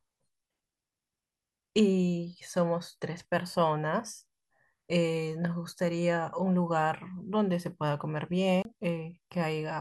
y somos tres personas. Eh, nos gustaría un lugar donde se pueda comer bien, eh, que haya